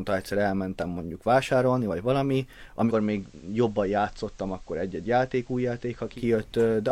egyszer elmentem mondjuk vásárolni, vagy valami. Amikor még jobban játszottam, akkor egy-egy játék, új játék, ha kijött. De